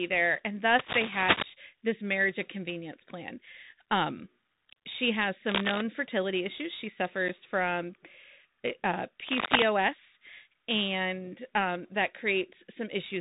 there, and thus they hatch this marriage of convenience plan. Um, she has some known fertility issues. She suffers from uh, PCOS, and um, that creates some issues.